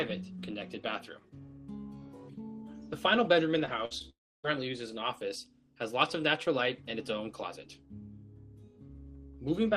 private connected bathroom. The final bedroom in the house, currently used as an office, has lots of natural light and its own closet. Moving